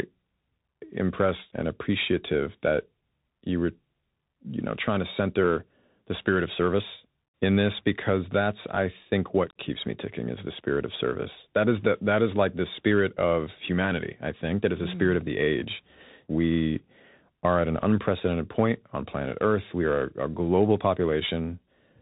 impressed and appreciative that you were, you know, trying to center the spirit of service in this because that's I think what keeps me ticking is the spirit of service. That is the that is like the spirit of humanity, I think. That is the mm-hmm. spirit of the age. We are at an unprecedented point on planet Earth. We are a global population,